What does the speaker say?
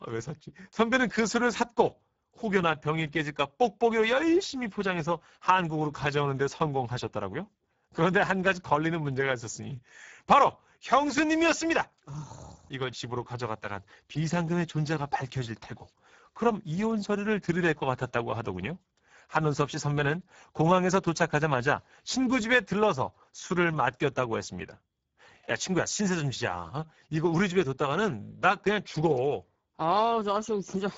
아, 왜 샀지? 선배는 그 술을 샀고 혹여나 병이 깨질까 뽁뽁이로 열심히 포장해서 한국으로 가져오는데 성공하셨더라고요. 그런데 한 가지 걸리는 문제가 있었으니 바로 형수님이었습니다. 이걸 집으로 가져갔다간 비상금의 존재가 밝혀질 테고 그럼 이혼 서류를 들이댈 것 같았다고 하더군요. 한은 없이 선배는 공항에서 도착하자마자 친구 집에 들러서 술을 맡겼다고 했습니다. 야 친구야 신세 좀 지자. 어? 이거 우리 집에 뒀다가는 나 그냥 죽어. 아 자식 진짜